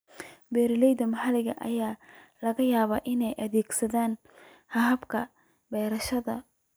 Beeralayda maxalliga ah ayaa laga yaabaa inay adeegsadaan hababka beerashada ee